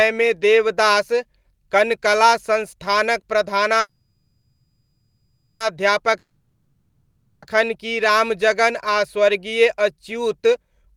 देवदास कनकला संस्थानक प्रधानाध्यापक जखन कि रामजगन आ स्वर्गीय अच्युत